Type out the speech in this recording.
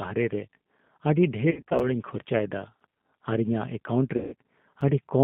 ᱵᱟᱦᱨᱮ ᱨᱮ ᱟᱹᱰᱤ ᱰᱷᱮᱨ ᱠᱟᱹᱣᱰᱤᱧ ᱠᱷᱚᱨᱪᱟ ᱮᱫᱟ ᱟᱨ ᱤᱧᱟᱹᱜ ᱮᱠᱟᱣᱩᱱᱴ ᱟᱹᱰᱤ